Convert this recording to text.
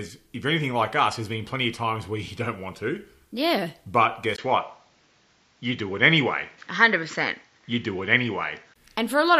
there's if you're anything like us, there's been plenty of times where you don't want to. Yeah. But guess what? You do it anyway. hundred percent. You do it anyway. And for a lot